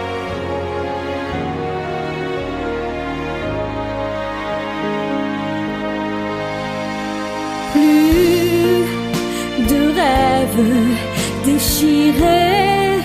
déchiré